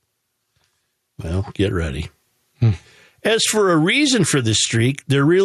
Well, get ready. Hmm. As for a reason for this streak, there really